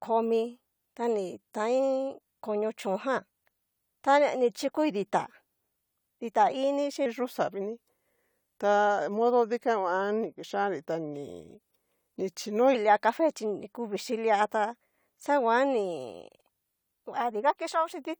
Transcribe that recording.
tikomi, ta ni tain koño chón jan, tá ni chikoi ditá, ditá ini xhín yuxa vini, tá modo dikan ngua ni kixanri ta ni nichinoi lia café chi ni ku vichi lia, ta xaguan ní adiga kixao chin